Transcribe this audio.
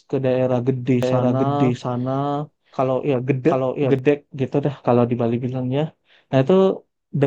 ke daerah gede sana. Kalau ya gede, gedek gitu dah kalau di Bali bilangnya. Nah itu